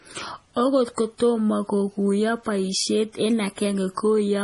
Okot kotomokoguyoke boishet eng agenge kou